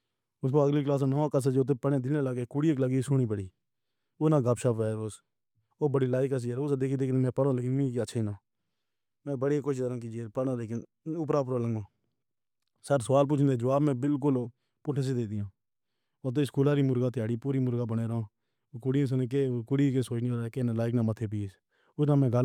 اوس اڳلی کلاس نوکر توں پہلے دِن لڳے کُڑی لڳی سونی وڳی۔ اوہناں گپ شپ ہے اوس۔ او وڳی لائیک ہے اون٘ہاں ݙٹھا تاں میں پڑھ لی۔ چنگئی نئیں میں وڳا کجھ پڑھدا ہاں پر سر سوال پُچھے، جواب وچ بالکل پُچھدے ہن۔ اُتھے سکول آری مُرغا چھوڑی پوری مُرغا بنے رہو۔ کُڑی سُن کے کُڑی دے سوچݨ لڳے کہ نالائک نئیں مت تھی اوس وَقت میں گَلّے